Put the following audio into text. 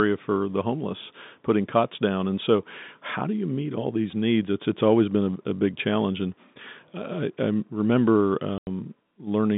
area for the homeless, putting cots down. And so, how do you meet all these needs? It's it's always been a, a big challenge, and I, I remember. Um, learning